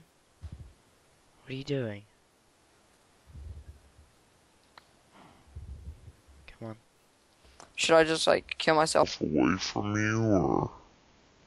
What are you doing? Come on. Should I just like kill myself away from you or?